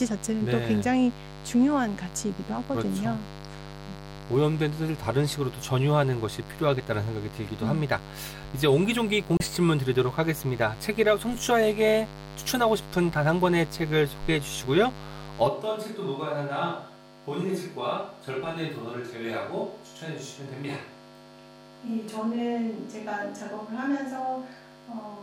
자체는 네. 또 굉장히 중요한 가치이기도 하거든요 그렇죠. 네. 오염된 뜻을 다른 식으로 또 전유하는 것이 필요하겠다는 생각이 들기도 음. 합니다. 이제 옹기종기 공식 질문 드리도록 하겠습니다. 책이라 고 청취자에게 추천하고 싶은 단 한 권의 책을 소개해 주시고요. 어떤 책도 무관하나 본인의 책과 절판된 도서를 제외하고 추천해 주시면 됩니다. 예, 저는 제가 작업을 하면서 어,